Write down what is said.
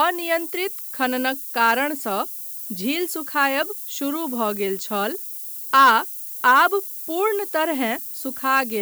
अनियन्त्रित खननक कारणसँ, झील सुखायब शुरू भऽ गेल छल आ आब पूर्ण तरहेँ सुखा